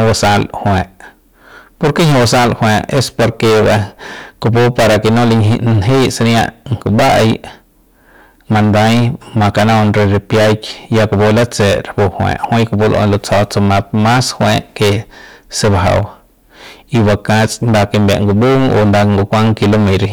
basal jueꞌe ¿porke njiu basal jueꞌe? Es porke va kupu para ke no linji njei sania ngubaꞌai mandai makanaun re ripiaik ya kupu latseꞌet rapu jueꞌes jui kupu luꞌei lutsajau tsumaꞌap mas jueꞌe ke se bajau y bakats nada kimbiep ngubung o nda ngukuang ke lumei